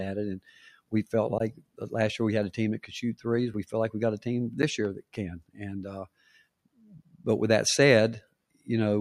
at it. And we felt like uh, last year we had a team that could shoot threes. We feel like we got a team this year that can. And uh, but with that said, you know,